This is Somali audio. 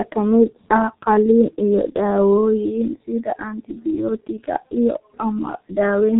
ka mid ah qalliin iyo dawooyin sida antibiyootiga iyo/ama daawaynta